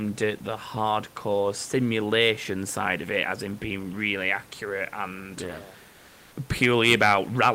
at the hardcore simulation side of it, as in being really accurate and yeah. purely about rally